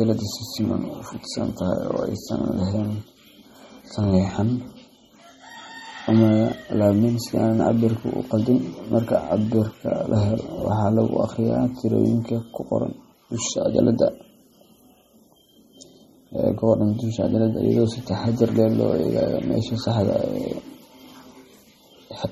cajaladda si siman u fidsan tahay oo aysan leexan ama laabmin, si aanay cabbirka u khaldin. Marka cabbirka la helo, waxaa lagu akhriyaa tirooyinka ku qoran dusha cajaladda, iyadoo si taxaddar leh loo eegayo meesha saxda ah ee xadku